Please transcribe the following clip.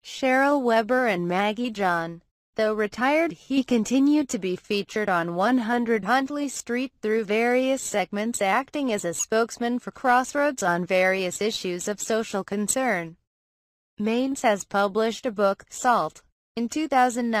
Cheryl Weber and Maggie John. Though retired, he continued to be featured on 100 Huntley Street through various segments acting as a spokesman for Crossroads on various issues of social concern. Mainse has published a book, Salt. In 2009,